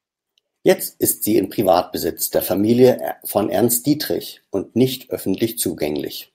Jetzt ist sie in Privatbesitz der Familie von Ernst Dietrich und nicht öffentlich zugänglich.